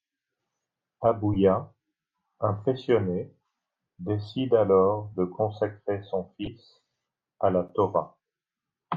Abouya, impressionné, décide alors de consacrer son fils à la Torah.